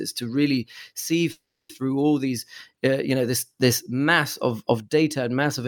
to really see through all these, uh, you know, this this mass of, of data and mass of